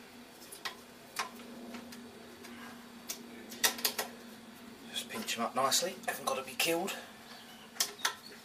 Just pinch them up nicely, haven't got to be killed.